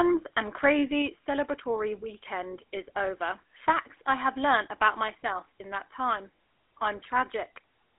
and crazy celebratory weekend is over. Facts I have learned about myself in that time. I'm tragic,